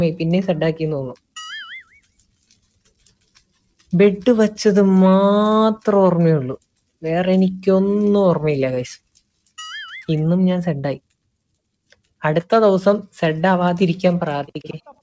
പിന്നെ സെഡാക്കി തോന്നുന്നു ബെഡ് വച്ചത് മാത്രം ഓർമ്മയുള്ളൂ വേറെ എനിക്കൊന്നും ഓർമ്മയില്ല ഗൈസ് ഇന്നും ഞാൻ സെഡായി അടുത്ത ദിവസം സെഡ് ആവാതിരിക്കാൻ പ്രാർത്ഥിക്കേ